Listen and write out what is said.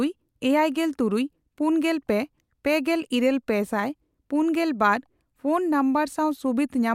,ᱮᱭᱟᱭ ᱜᱮᱞ ᱛᱩᱨᱩᱭ ,ᱯᱩᱱᱜᱮᱞ ᱯᱮ ,ᱯᱮᱜᱮᱞ ᱤᱨᱟᱹᱞ ᱯᱮ ᱥᱟᱭ ᱯᱩᱱᱜᱮᱞ ᱵᱟᱨ ᱯᱷᱚᱱ ᱱᱚᱢᱵᱚᱨ ᱥᱟᱣ ᱥᱩᱵᱤᱫᱷ